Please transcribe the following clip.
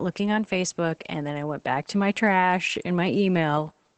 looking on Facebook and then I went back to my trash and my email